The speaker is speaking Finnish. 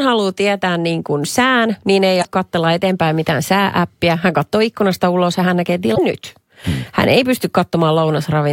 haluaa tietää niin kuin sään, niin ei katsella eteenpäin mitään säääppiä. Hän katsoo ikkunasta ulos ja hän näkee tilanteen nyt. Hmm. Hän ei pysty katsomaan lounasravintoloiden